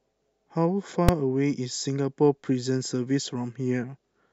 how far away is Singapore Prison Service from here